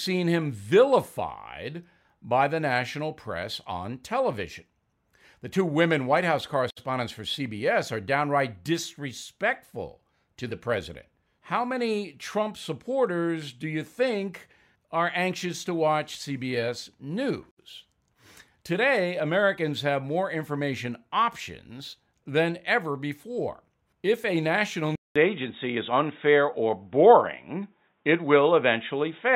seen him vilified by the national press on television. The two women White House correspondents for CBS are downright disrespectful to the president. How many Trump supporters do you think are anxious to watch CBS News? Today, Americans have more information options than ever before. If a national news agency is unfair or boring, it will eventually